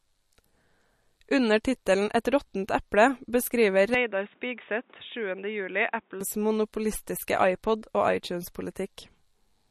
Under tittelen "Et råttent eple" beskriver Reidar Spigseth 7. juli Apples monopolistiske iPod- og iTunes-politikk.